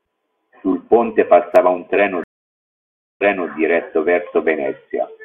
Sul ponte passava un treno diretto verso Venezia